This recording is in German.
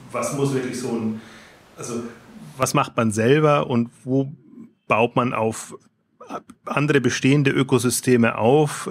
was muss wirklich so ein, also was macht man selber und wo baut man auf andere bestehende Ökosysteme auf?